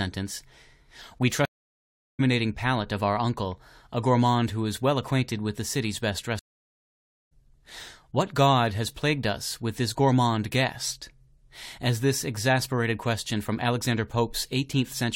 sentence We trusted discriminating palate of our uncle, a gourmand who is well acquainted with the city's best What god has plagued us with this gourmand guest? as this exasperated question from Alexander Pope's 18th century